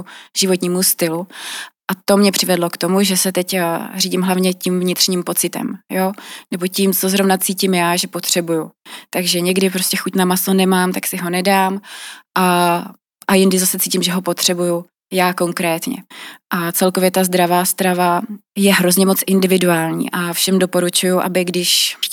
životnímu stylu. A to mě přivedlo k tomu, že se teď eh, řídím hlavně tím vnitřním pocitem, jo? nebo tím, co zrovna cítím já, že potřebuju. Takže někdy prostě chuť na maso nemám, tak si ho nedám a, a jindy zase cítím, že ho potřebuju já konkrétně. A celkově ta zdravá strava je hrozně moc individuální a všem doporučuju, aby když